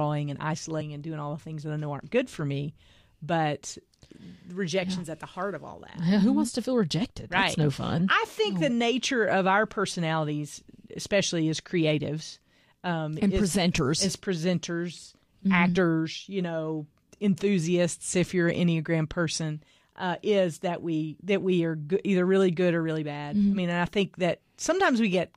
and isolating and doing all the things that I know aren't good for me. But rejection's yeah. at the heart of all that. Yeah, who wants to feel rejected? Right. That's no fun. I think the oh. nature of our personalities, especially as creatives um, and is, presenters, as presenters, mm-hmm. actors, you know, enthusiasts, if you're an Enneagram person, uh, is that we that we are go- either really good or really bad. Mm-hmm. I mean, and I think that sometimes we get